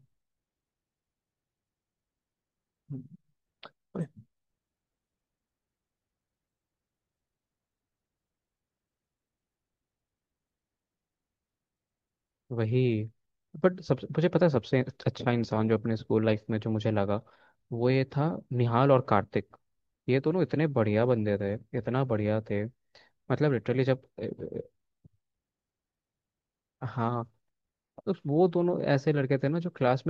आ, वही बट सब मुझे पता है सबसे अच्छा इंसान जो अपने स्कूल लाइफ में जो मुझे लगा वो ये था निहाल और कार्तिक ये दोनों इतने बढ़िया बंदे थे इतना बढ़िया थे मतलब लिटरली जब अ, अ, हाँ तो वो दोनों ऐसे लड़के थे ना जो क्लास में